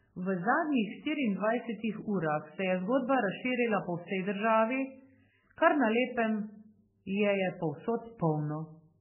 V zadnjih štiriindvajsetih urah se je zgodba razširila po vsej državi, kar na lepem je je povsod polno.